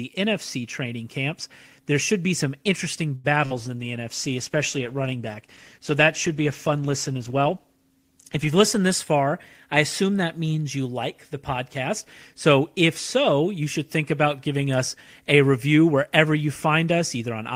the NFC training camps there should be some interesting battles in the NFC, especially at running back. So that should be a fun listen as well. If you've listened this far, I assume that means you like the podcast. So, if so, you should think about giving us a review wherever you find us, either on